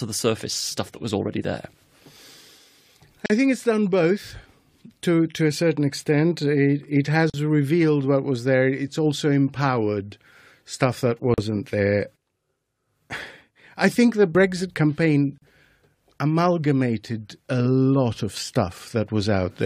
to the surface stuff that was already there? I think it's done both to to a certain extent. It, it has revealed what was there. It's also empowered stuff that wasn't there. I think the Brexit campaign amalgamated a lot of stuff that was out